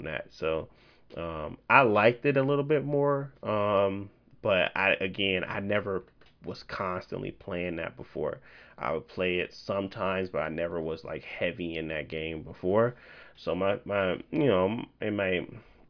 that. So um, I liked it a little bit more, um, but I again I never was constantly playing that before. I would play it sometimes, but I never was like heavy in that game before. So my my you know it might